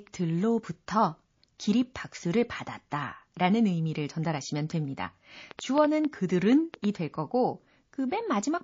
관객들로부터 기립 박수를 받았다. 라는 의미를 전달하시면 됩니다. 주어는 그들은이 될 거고, 그 맨 마지막